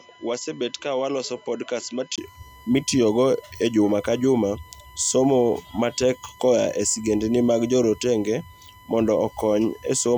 wasebet ka waloso podcast mitiyogo ejuma kajuma somo matek koa e sigendni mag jorotenge mondo okony e somo